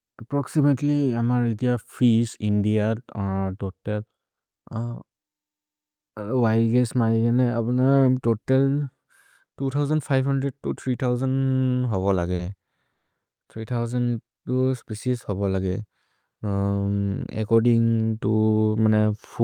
अप्प्रोक्सिमतेल्य् अमर् इतिय fish in the earth are total I guess my गेने अबुन total two thousand five hundred to three thousand होबो। लगे थ्री थोउसन्द् स्पेचिएस् होबो लगे अच्चोर्दिन्ग् तो फूद्